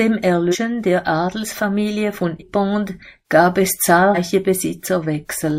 dem Erlöschen der Adelsfamilie von Ependes gab es zahlreiche Besitzerwechsel.